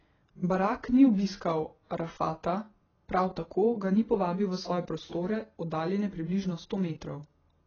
Barak ni obiskal Arafata, prav tako ga ni povabil v svoje prostore, oddaljene približno sto metrov.